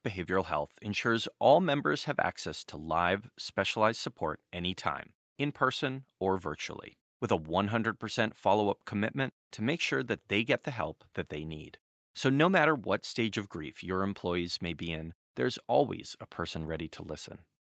Behavioral Health ensures all members have access to live, specialized support anytime, in person or virtually, with a 100% follow up commitment to make sure that they get the help that they need. So, no matter what stage of grief your employees may be in, there's always a person ready to listen.